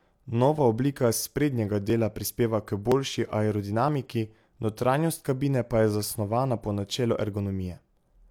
Nova oblika sprednjega dela prispeva k boljši aerodinamiki, notranjost kabine pa je zasnovana po načelu ergonomije.